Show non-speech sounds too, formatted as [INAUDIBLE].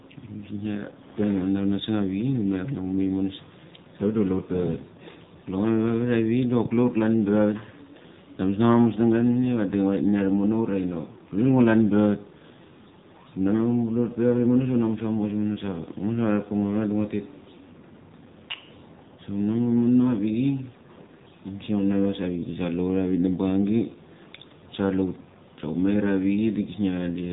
[HESITATION] Klan ma navana seng avichei [HESITATION] savik da kule hutpe vavat. Guleng nga pe vavat avichei dok kule hut klanpe vavat ambas nangama museng klan minia va ngua reh nania rumana ura inok kule ngo kla pe vavat. Hunamu kule hut pa vavat imono sa hungnamu sa amugas imono sa ngo sa vareprango sa ngo sa vadi ngua tet [NOISE] Ngo sa vadi ngua tetsa hunamu imono avichei kisnia ngua na mas avik. Sa kule hutavik na bangangi sa vadi kule hut. Sa hu mair avichei dikisnia vadi